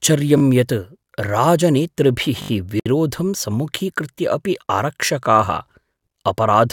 यत् राजनेतृभिः विरोधं सम्मुखीकृत्य अपि आरक्षकाः अपराधस्य